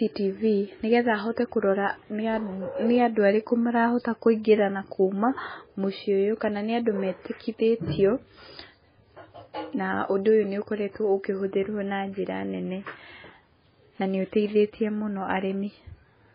cctv nĩ getha ahote kũrora nĩ andũ arĩkũ marahota kũingĩra na kuuma mũciĩ ũyũ. Kana nĩ andũ metĩkĩrĩtio, na ũndũ ũyũ nĩ ũkoretwo ũkĩrũmĩrĩrwo na njĩra nene na nĩ ũteithĩtie mũno arĩmi.